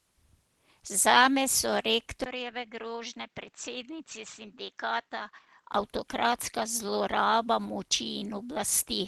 Zame so rektorjeve grožnje predsednici sindikata avtokratska zloraba moči in oblasti.